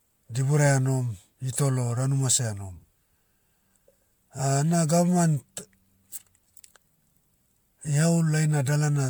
diburai anohom, hitolo ranu mase anohom. na gavmant, iheau laina dalana